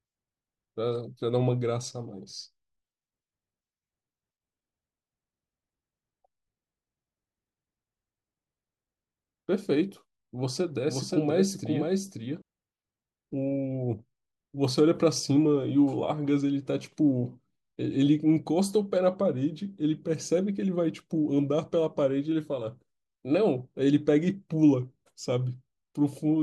pra, pra dar uma graça a mais. Perfeito. Você desce com maestria o, Você olha pra cima e o Largas, ele tá tipo. Ele encosta o pé na parede, ele percebe que ele vai, tipo, andar pela parede e ele fala: Não! Aí ele pega e pula, sabe? Pro fundo